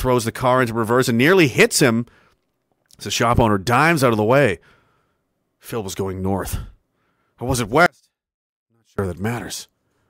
throws the car into reverse and nearly hits him. As the shop owner dives out of the way. Phil was going north. Or was it west? sure that matters.